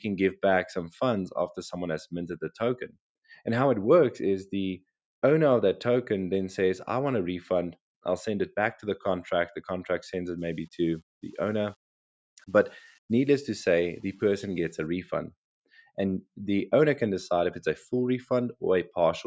can give back some funds after someone has minted the token. And how it works is the owner of that token then says, I want a refund. I'll send it back to the contract. The contract sends it maybe to the owner. But needless to say, the person gets a refund. And the owner can decide if it's a full refund or a partial